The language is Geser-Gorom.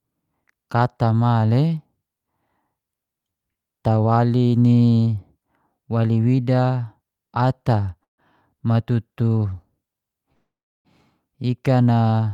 katama le tawali niwali wida ata matutu ika a